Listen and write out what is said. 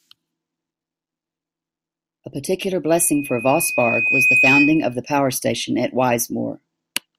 A particular blessing for Vossbarg was the founding of the power-station at Wiesmoor.